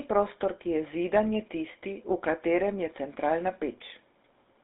prostor, ki je zidan, je tisti, v katerem je centralna peč.